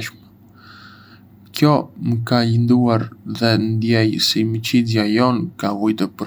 Kjo më ka lënduar, dhe ndiej se miçësia jonë ka vuajtur për